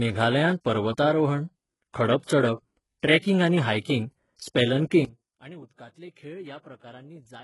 मेघालयांत पर्वतारोहण, खडप चडप, ट्रॅकिंग आनी हायकिंग , स्पेलनकिंग आनी उदकांतले खेळ ह्या प्रकारांनी